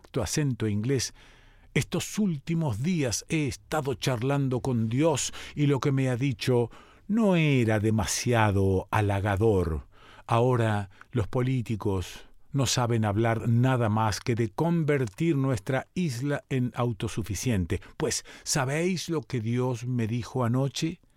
acento inglés, estos últimos días he estado charlando con Dios y lo que me ha dicho no era demasiado halagador. Ahora los políticos no saben hablar nada más que de convertir nuestra isla en autosuficiente. Pues, ¿sabéis lo que Dios me dijo anoche?